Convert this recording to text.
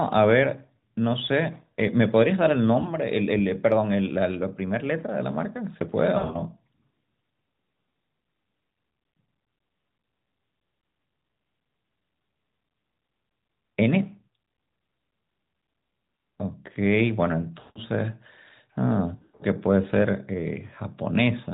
a ver, no sé, eh, ¿me podrías dar el nombre, el, el- perdón, el- la, la primera letra de la marca? ¿Se puede o no? ¿N? Ok, bueno, entonces ah, creo que puede ser eh, japonesa,